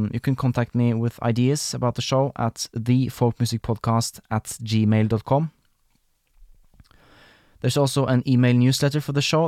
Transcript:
you can contact me with ideas about the show at thefolkmusicpodcast at gmail.com. There's also an email newsletter for the show